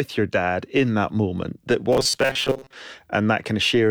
with your dad in that moment that was special, and that kind of sharing